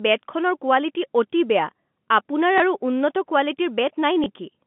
বেটখনৰ quality অতি বেয়া। আপোনাৰ আৰু উন্নত কোৱালিটীৰ বেট নাই নেকি?